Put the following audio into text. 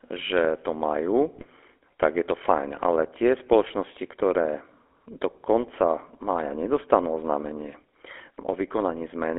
že to majú, tak je to fajn. Ale tie spoločnosti, ktoré do konca mája nedostanú oznámenie o vykonaní zmeny,